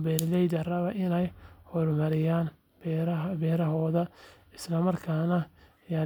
beeralayda raba inay horumariyaan beerahooda isla markaana